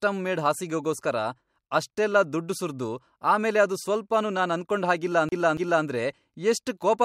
made, ಹಾಸಿಗೆಗೋಸ್ಕರ ಅಷ್ಟೆಲ್ಲ ದುಡ್ಡ್ ಸುರ್ದು ಆಮೇಲೆ ಅದು ಸ್ವಲ್ಪನೂ ನಾನ್ ಅನ್ಕೊಂಡ್ ಹಾಗಿಲ್ಲ ಅಂದ್ರೆ ಎಷ್ಟ್ ಕೋಪ